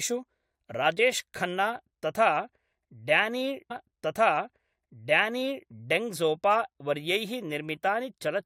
राजेशखन्ना तथा ड्यानी डेन्जोङ्गपा वर्यैः​ निर्मितानि